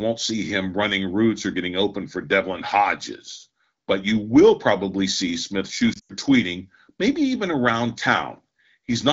won't see him running routes or getting open for Devlin Hodges, but you will probably see Smith Schuster tweeting, maybe even around town He's